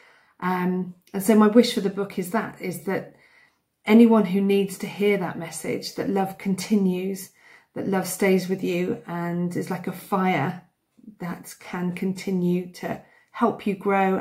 Um, and so my wish for the book is that, is that anyone who needs to hear that message, that love continues, that love stays with you and is like a fire that can continue to help you grow